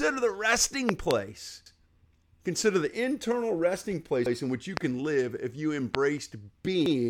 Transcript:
the resting place. Consider the internal resting place in which you can live if you embraced being